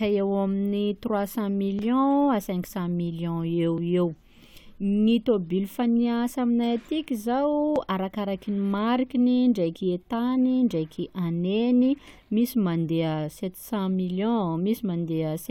eo amin'ny trois cent millions à cinq cent millions eoeo, gny tôbily efa niasa aminay atiky zao arakaraky ny marikiny ndreky etany ndreky aneny, misy mandeha sept cent millions, misy mandeha